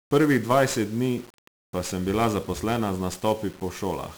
Prvih dvajset dni pa sem bila zaposlena z nastopi po šolah.